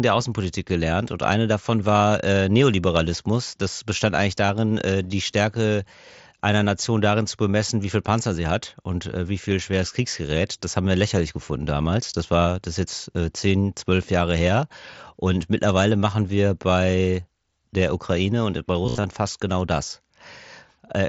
der Außenpolitik gelernt und eine davon war äh, Neoliberalismus. Das bestand eigentlich darin, äh, die Stärke einer Nation darin zu bemessen, wie viel Panzer sie hat und äh, wie viel schweres Kriegsgerät. Das haben wir lächerlich gefunden damals. Das war das jetzt äh, zehn, zwölf Jahre her. Und mittlerweile machen wir bei der Ukraine und bei Russland fast genau das. Äh,